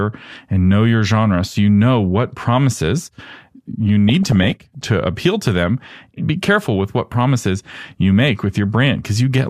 and know your genre so you know what promises you need to make to appeal to them. Be careful with what promises you make with your brand because you get